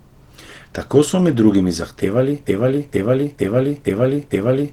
Tako so med drugim zahtevali,